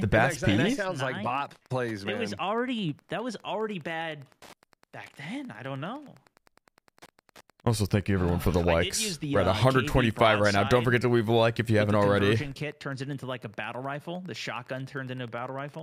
The BAS-P? That sounds like bot plays, man. It was already, that was already bad back then. I don't know. Also, thank you everyone for the likes. The, We're at 125 uh, right now. Don't forget to leave a like if you haven't the already. Conversion kit turns it into like a battle rifle. The shotgun turned into a battle rifle.